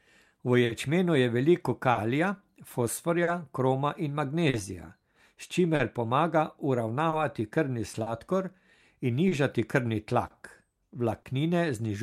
V ječmenu je veliko kalija, fosforja, kroma in magnezija, s čimer pomaga uravnavati krvni sladkor in nižati krvni tlak, vlaknine